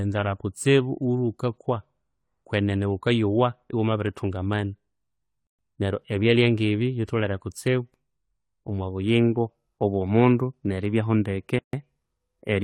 enzalha nyinene kutsibu iwulwe iwukakwa, kwenene wukayowa iwamabithunga amani neryo ebyalhya ngebi bitholere kutsibu omwa buyingo obwa mundu neribyaho ndeke eryo